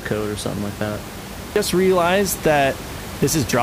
code or something like that. just realize that this is drop